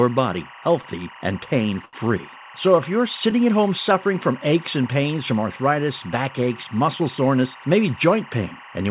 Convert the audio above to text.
body healthy and pain free. So if you're sitting at home suffering from aches and pains from arthritis, backaches, muscle soreness, maybe joint pain, and you